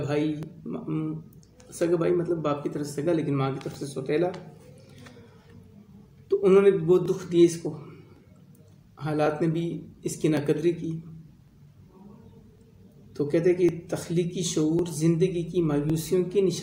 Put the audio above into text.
भाई सगा भाई मतलब बाप की तरफ से सगा लेकिन माँ की तरफ से सौतेला तो उन्होंने वो दुख दिए इसको हालात ने भी इसकी नाकदरी की तो कहते हैं कि तख्लीकी शूर ज़िंदगी की मायूसियों की